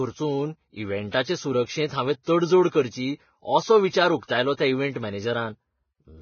खर्चून इव्हेंटाचे सुरक्षेंत हांवे तडजोड करची असो विचार उकतायलो त्या इव्हेंट मॅनेजरान.